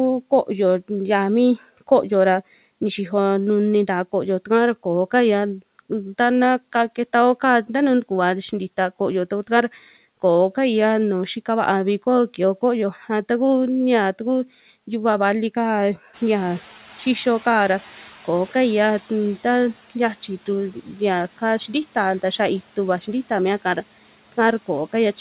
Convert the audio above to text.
koyo ya mi koyo ra nixiyo nuni ntaa koyo, taka ra koo kaya un tana ka ketao kaa tanuu tikuva xintita koyo taku takaa ra koo kaiya nuu xika vaai ko'o kio koyo, a taku ya taku yuva vali'ka yia xixio'ka ra koo kaiya nttaa xiachitu ya kaa xintitaa nta xia'a ituva, xintita miaka ra takaa ra koo kaiya chi